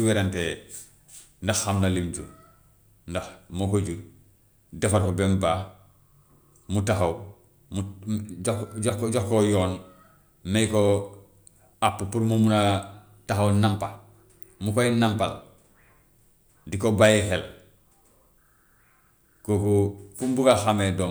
werante ndax xam na li mu jur. Ndax moo ko jur defar ko ba mu baax, mu taxaw, mu mu jox jox jox ko yoon may ko àpp pour mu mun a taxaw nàmpa. Mu koy nàmpal, di ko bàyyi xel, kooku fu mu bugga xàmmee doomam